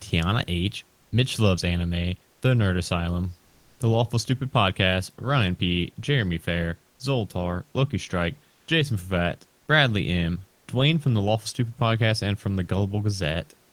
Tiana H, Mitch Loves Anime, The Nerd Asylum, The Lawful Stupid Podcast, Ryan P, Jeremy Fair, Zoltar, Loki Strike, Jason Favat, Bradley M, Dwayne from the Lawful Stupid Podcast and from the Gullible Gazette,